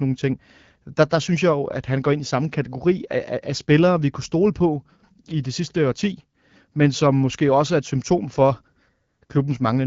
nogle ting der, der synes jeg jo, at han går ind i samme kategori af, af, af spillere, vi kunne stole på i det sidste årti, men som måske også er et symptom for klubbens manglende